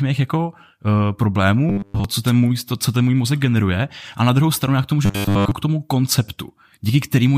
mých jako uh, problémů, toho, co ten, můj, to, co ten můj mozek generuje. A na druhou stranu, jak to můžu přistupovat jako k tomu konceptu, díky kterému